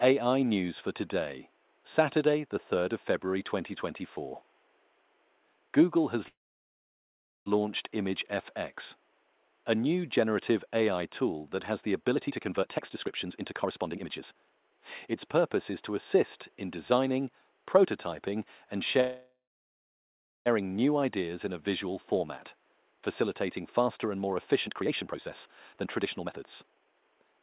AI news for today, Saturday, the 3rd of February 2024. Google has launched ImageFX, a new generative AI tool that has the ability to convert text descriptions into corresponding images. Its purpose is to assist in designing, prototyping, and sharing new ideas in a visual format, facilitating faster and more efficient creation process than traditional methods.